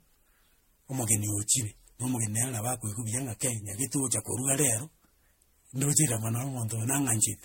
omogeni ochire, na omogeni nere nabo akoigwa buya ng'a kei, nyagete ocha koruga rero, ndoche ira mono omonto oyo nang'anchete